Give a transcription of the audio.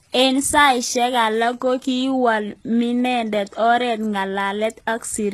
Eng saishek alak kokiwalminendet oret ngalalet ak sirik.